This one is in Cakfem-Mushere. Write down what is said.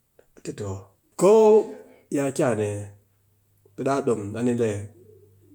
a te toh, ko yaa ki a ne ɓe ɗaa dom, a ni le